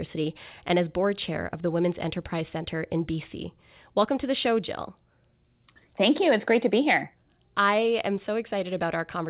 University and as board chair of the Women's Enterprise Center in BC. Welcome to the show, Jill. Thank you. It's great to be here. I am so excited about our